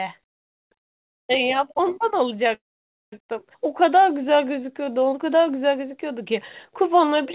E Ya ondan alacaktım. O kadar güzel gözüküyordu, o kadar güzel gözüküyordu ki kuponları